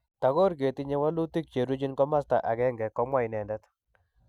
Tokor ketinye walutik cheruchin komasta agenge. Komwa inendet